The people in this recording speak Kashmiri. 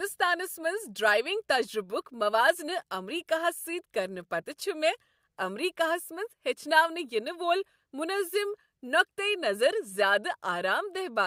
ہندوستانس منٛز ڈرٛایونٛگ تجربُک موازنہٕ امریکہس سۭتۍ کرنہٕ پتہٕ چھ مےٚ امریکہس منٛز ہیٚچھناونہٕ ینہٕ وول منظم نۄقطہٕ نظر زیٛادٕ آرام دہ